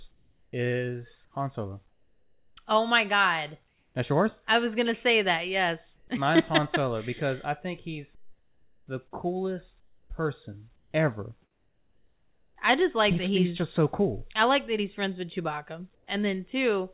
is Han Solo. Oh my god. That's yours? I was gonna say that, yes. Mine's Han Solo because I think he's the coolest person ever. I just like he's, that he's, he's, just so cool. I like that he's friends with Chewbacca. And then too Yeah,